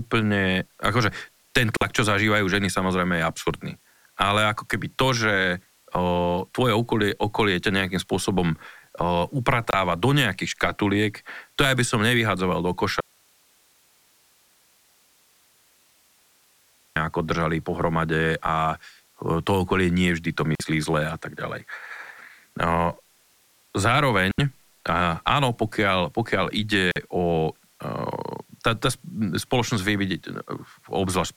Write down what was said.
úplne, akože ten tlak, čo zažívajú ženy, samozrejme je absurdný. Ale ako keby to, že o, tvoje okolie, okolie ťa nejakým spôsobom upratáva do nejakých škatuliek, to ja by som nevyhadzoval do koša, nejako držali pohromade a to okolie nie vždy to myslí zle a tak ďalej. Zároveň, áno, pokiaľ, pokiaľ ide o tá, tá spoločnosť vie byť, obzvlášť